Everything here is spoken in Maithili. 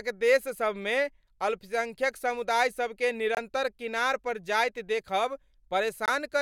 देश सब मे अल्पसंख्यक समुदाय सभ केँ निरन्तर किनार पर जाइत देखब परेशान